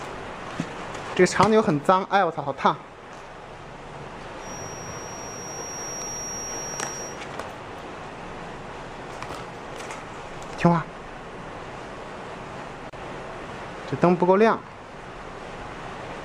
这个长牛很脏，哎，我操，好烫！听话。这灯不够亮，